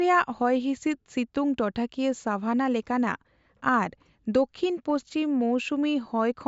ᱨᱮᱭᱟᱜ ᱦᱚᱭᱦᱤᱸᱥᱤᱫ ᱥᱤᱛᱩᱝ ᱴᱚᱴᱷᱟᱠᱤᱭᱟᱹ ᱥᱟᱵᱷᱟᱱᱟ ᱞᱮᱠᱟᱱᱟᱜ ᱟᱨ ᱫᱚᱠᱷᱤᱱ ᱯᱚᱪᱷᱤᱢ ᱢᱳᱣᱥᱩᱢᱤ ᱦᱳᱭ